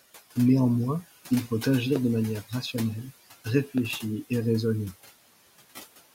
Néanmoins, il faut agir de manière rationnelle, réfléchie et raisonnée.